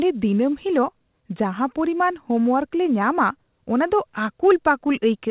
ᱫᱤᱱᱟᱹᱢ ᱦᱤᱞᱳᱜ ᱡᱟᱦᱟᱸ ᱯᱚᱨᱤᱢᱟᱱ ᱦᱳᱢᱣᱳᱨᱠ ᱞᱮ ᱧᱟᱢᱟ ᱚᱱᱟ ᱫᱚ ᱟᱹᱠᱩᱞ ᱯᱟᱹᱠᱩᱞ ᱟᱹᱭᱠᱟᱜᱼᱟ